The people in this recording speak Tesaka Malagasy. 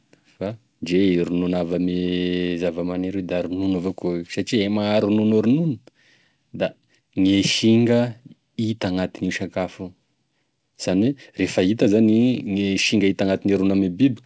fa ndre gne ronono azo avy ame zavamaniry io da ronono evakoa io, satria e maha ronono e ronono da gny e singa hita agnatin'io sakafo io, izany hoe rehefa hita zany gne singa hita agnatine ronono ame biby